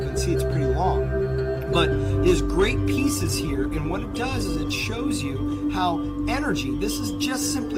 can see, it's pretty long. But there's great pieces here, and what it does is it shows you how energy, this is just simply